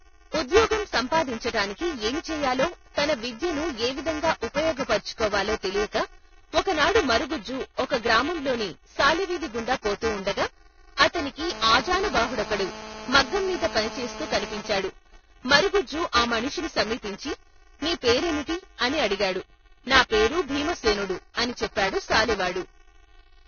ఉద్యోగం సంపాదించటానికి ఏమి చెయ్యాలో, తన విద్యను ఏ విధంగా ఉపయోగపరుచుకోవాలో తెలియక, ఒకనాడు మరుగుజ్జు ఒక గ్రామంలోని సాలెవీధి గుండా పోతూఉండగా, అతనికి ఆజానుబాహుడోకడు మగ్గంమీద పనిచేస్తూ కనిపించాడు. మరగుజ్జు ఆ మనిషిని సమీపించి, నీ పేరేమిటి? అని అడిగాడు. నా పేరు భీమసేనుడు, అని చెప్పాడు సాలెవాడు.